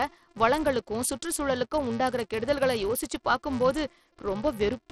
வளங்களுக்கும் சுற்றுச்சூழலுக்கும் உண்டாகுற கெடுதல்களை யோசிச்சுப் பாக்கும்போது ரொம்ப வெறுப்பா